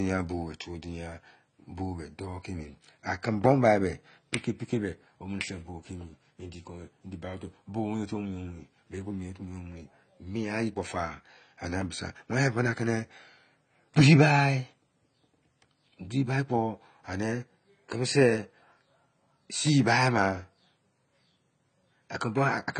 di ya bo tu di ya bo doh tce tceme bo bai bah pei-ko beh keme sei bo tce mi ye mieye kpo ta why bene tceme pai ten bi di-bi kpo eme sei si-bai ma-tcene